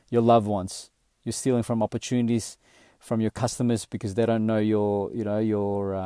your loved ones. You're stealing from opportunities from your customers because they don't know your, you know, your